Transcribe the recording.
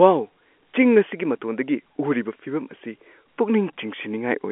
ꯋꯥꯎ! ꯆꯤꯡ ꯑꯁꯤꯒꯤ ꯃꯇꯣꯟꯗꯒꯤ ꯎꯔꯤꯕ ꯐꯤꯚꯝ ꯑꯁꯤ ꯄꯨꯛꯅꯤꯡ ꯆꯤꯡꯁꯤꯟꯅꯤꯡꯉꯥꯏ ꯑꯣꯏ!